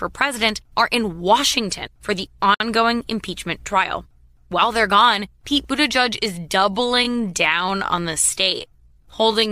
for president are in Washington for the ongoing impeachment trial. While they're gone, Pete Buttigieg is doubling down on the state, holding